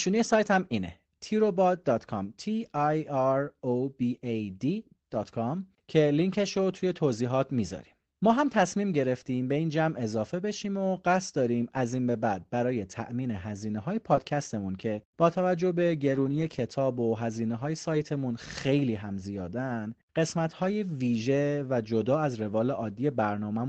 نشونی سایت هم اینه tirobad.com t i r o b a d.com که لینکش رو توی توضیحات میذاریم ما هم تصمیم گرفتیم به این جمع اضافه بشیم و قصد داریم از این به بعد برای تأمین هزینه های پادکستمون که با توجه به گرونی کتاب و هزینه های سایتمون خیلی هم زیادن قسمت های ویژه و جدا از روال عادی برنامهمون